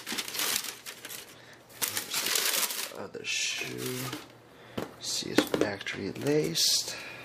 other shoe. See it's factory laced.